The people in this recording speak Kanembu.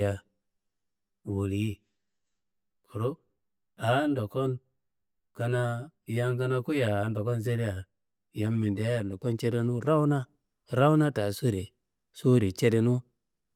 wolliyi kuru awo ndokon yan kanaa kuyiya awo ndokon sedea, yam midea ndokon cedenu rawuna rawuna da sowuriye cedenu.